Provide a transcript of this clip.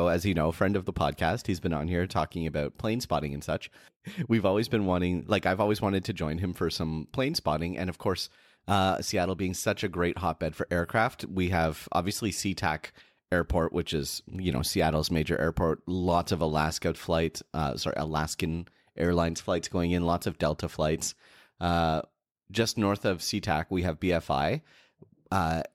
as you know, friend of the podcast, he's been on here talking about plane spotting and such. We've always been wanting, like, I've always wanted to join him for some plane spotting. And of course, uh, Seattle being such a great hotbed for aircraft, we have obviously SeaTac airport, which is you know Seattle's major airport. Lots of Alaska flight, uh, sorry, Alaskan Airlines flights going in. Lots of Delta flights. Uh, just north of SeaTac, we have BFI. Uh,